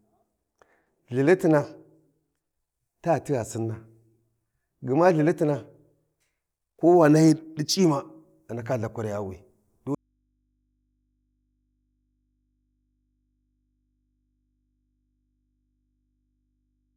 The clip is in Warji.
LthiLthitina, ta tigha Sinna, gma Lthilthitina ko wa nahuy ɗi C’i ma, a ndaka Lthakuwanyawi dolle